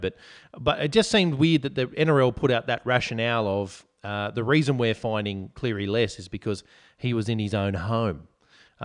but but it just seemed weird that the NRL put out that rationale of uh, the reason we're finding Cleary less is because he was in his own home.